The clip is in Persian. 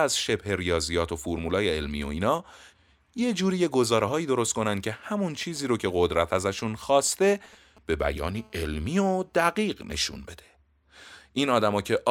از شبه ریاضیات و فرمولای علمی و اینا یه جوری گزاره درست کنن که همون چیزی رو که قدرت ازشون خواسته به بیانی علمی و دقیق نشون بده. این آدما که